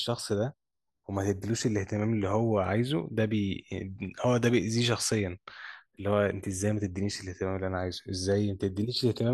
الشخص ده وما تديلوش الاهتمام اللي هو عايزه ده بي هو ده بيأذيه شخصيا اللي هو انت ازاي ما تدينيش الاهتمام اللي انا عايزه ازاي ما تدينيش الاهتمام